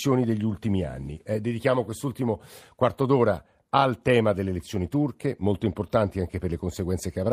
elezioni degli ultimi anni. Eh, dedichiamo quest'ultimo quarto d'ora al tema delle elezioni turche, molto importanti anche per le conseguenze che